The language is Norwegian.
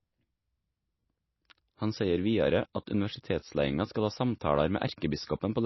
Han seier vidare at universitetsleiinga skal ha samtalar med erkebiskopen på